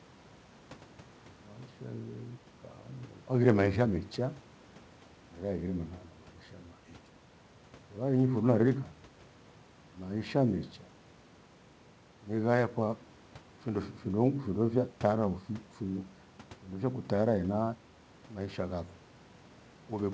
Maisha yavirika kwaghire maisha mecha, nilaghire mana ana maisha marichwa yuvainyi fuviarika. Maisha mecha, nighae kwa- findo fifindo huu findo vya tara uthi firu kemushe kutara ena maisha ghafwa. Uveku